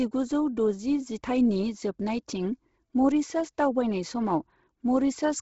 जिगुजौ द'जि जिथाइनि जोबनायथिं म'रीशास दावबायनाय समाव म'रीशास